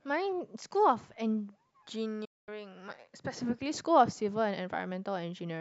mine school of engineering might specifically school of civil and environmental engineering